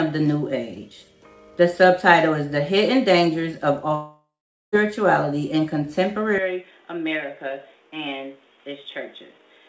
of the New Age. The subtitle is The Hidden Dangers of Spirituality in Contemporary America and Its Churches.